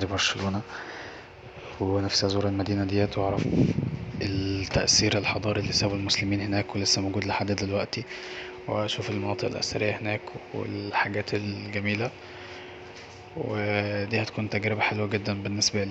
برشلونة ونفسي ازور المدينة ديت واعرف التأثير الحضاري اللي سابه المسلمين هناك ولسه موجود لحد دلوقتي وأشوف المناطق الأثرية هناك والحاجات الجميلة ودي هتكون تجربة حلوة جدا بالنسبالي